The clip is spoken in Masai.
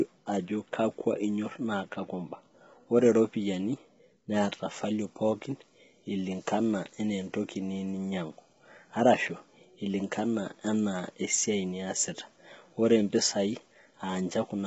ajo kakwa inyorr naa kakwa imba ore iropiyiani neeta value pookin ilingana enaa entoki niyieu ninyiang'u arashu ilingana enaa esiai niyasita ore impisai anche kuna